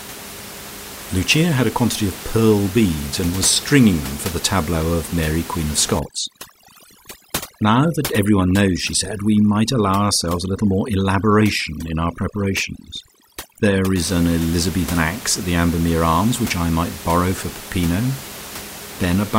Lucia had a quantity of pearl beads and was stringing them for the tableau of Mary Queen of Scots. Now that everyone knows, she said, we might allow ourselves a little more elaboration in our preparations. There is an Elizabethan axe at the Ambermere Arms, which I might borrow for Peppino. Then about